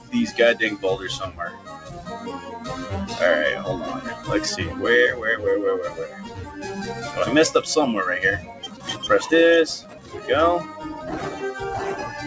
these goddamn boulders somewhere. Alright, hold on. Let's see. Where, where, where, where, where, where? So oh, I messed up somewhere right here. Press this. There we go.